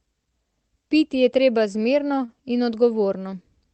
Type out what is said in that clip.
Piti je treba zmerno in odgovorno.